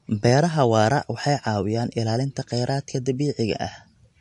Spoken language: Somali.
Beeraha waara waxay caawiyaan ilaalinta khayraadka dabiiciga ah.